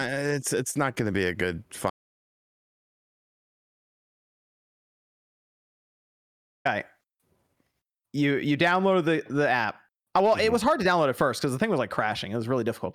it's it's not going to be a good final okay, you you download the the app. Uh, well, it mm-hmm. was hard to download at first because the thing was like crashing. It was really difficult